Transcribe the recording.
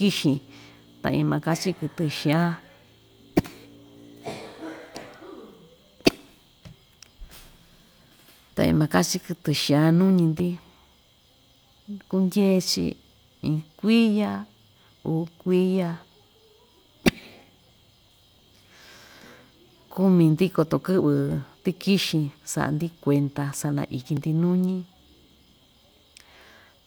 tikixin ta iin maka‑chi kɨtɨxaan tañi maka‑chi kɨtxaan nuñi‑ndi kundyee‑chi iin kuiya uu kuiya kumi‑ndi koto kɨ'vɨ tikixin sa'a‑ndi kuenda, sanaityi‑ndi nuñi,